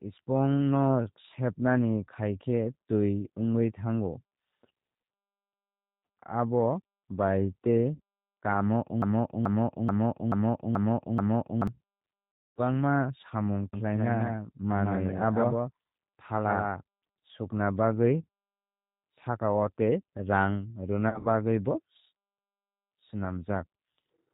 Sponge no sepnani khai khe twi wngwi thango abo bai tei kamo wngwi kwbangma samung khlaina manwi abo thala sukna bagwi sakao tei rang rwna bagwibo swnamjak.